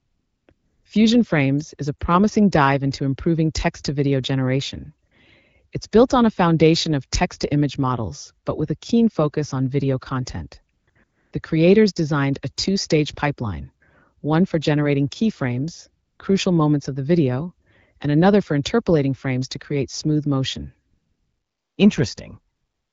FusionFrames is a promising dive into improving text to video generation. It's built on a foundation of text to image models, but with a keen focus on video content. The creators designed a two stage pipeline one for generating keyframes, crucial moments of the video, and another for interpolating frames to create smooth motion. Interesting.